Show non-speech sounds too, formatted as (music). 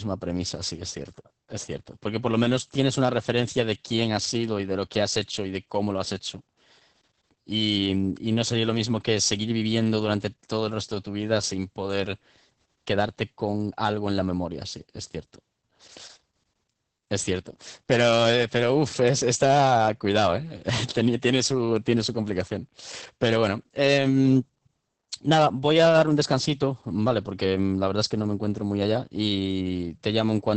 misma premisa, sí, es cierto, es cierto. Porque por lo menos tienes una referencia de quién has sido y de lo que has hecho y de cómo lo has hecho. Y, y no sería lo mismo que seguir viviendo durante todo el resto de tu vida sin poder quedarte con algo en la memoria, sí, es cierto, es cierto. Pero, eh, pero uff, es, está, cuidado, eh. (laughs) Tiene, tiene su, tiene su complicación. Pero bueno, em, Nada, voy a dar un descansito, vale, porque mm, la verdad es que no me encuentro muy allá y te llamo en